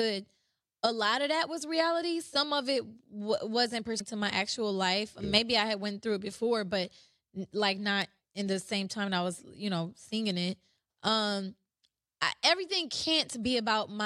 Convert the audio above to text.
a lot of that was reality. Some of it w- wasn't pertaining to my actual life. Yeah. Maybe I had went through it before, but like not in the same time I was, you know, singing it. Um I, everything can't be about my